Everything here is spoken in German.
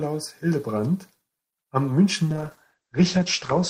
Hillebrand am Münchner